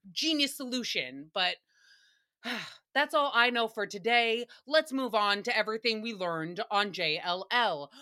genius solution. But that's all I know for today. Let's move on to everything we learned on JLL.